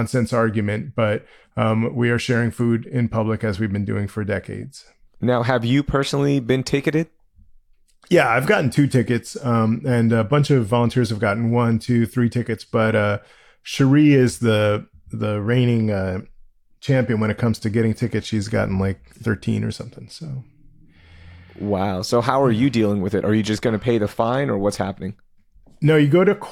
nonsense argument, but um, we are sharing food in public as we've been doing for decades. Now, have you personally been ticketed? Yeah, I've gotten two tickets, um, and a bunch of volunteers have gotten one, two, three tickets. But uh, Cherie is the the reigning uh, champion when it comes to getting tickets. She's gotten like thirteen or something. So, wow. So, how are you dealing with it? Are you just going to pay the fine, or what's happening? No, you go to